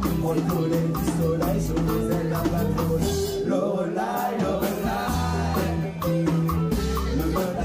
On